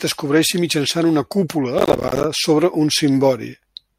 es cobreixi mitjançant una cúpula elevada sobre un cimbori.